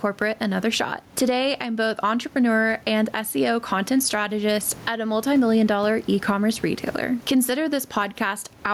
corporate another shot. Today, I'm both entrepreneur and SEO content strategist at a multi million dollar e commerce retailer. Consider this podcast